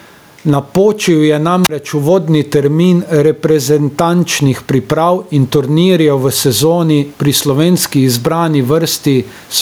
Napočil je namreč uvodni termin reprezentančnih priprav in turnirjev v sezoni, pri slovenski izbrani vrsti